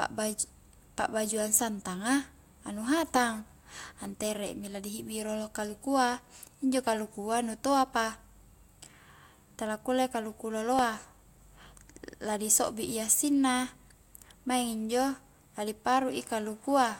pa'baj-pa'bajuang santanga anu hatang nteremi la dihibbi rolo kalukua injo kalukua nu toa pa tala kulle kalukua loloa, ladi sokbi i assinna maing injo la di paru' i kalukua